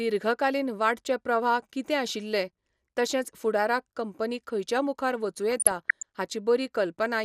दीर्घकालीन वाडचे प्रवाह कितें आशिल्ले, तशेंच फुडाराक कंपनी खंयच्या मुखार वचूं येता हाची बरी कल्पना